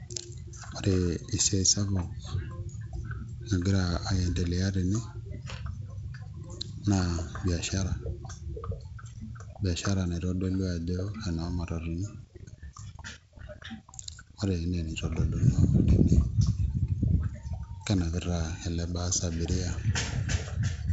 Ore esiai sapuk nagira aiendelea tene naa biashara, biashaa naitodolu ajo enoomatatuni, ore enaa enaitodoluno tene kenapita ele bus abiria